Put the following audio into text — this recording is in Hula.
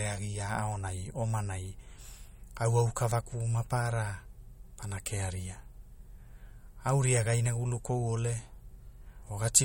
agia aonai, omanai, au auka vaku mapara, pana kea ria, au ria ga inagulu kou ole. oga